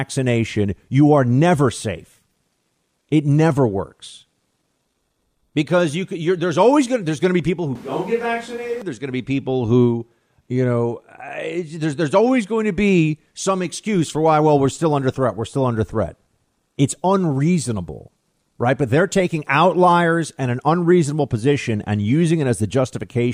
vaccination, you are never safe. It never works because you you're, there's always going there's going to be people who don't get vaccinated. There's going to be people who, you know, there's there's always going to be some excuse for why. Well, we're still under threat. We're still under threat. It's unreasonable, right? But they're taking outliers and an unreasonable position and using it as the justification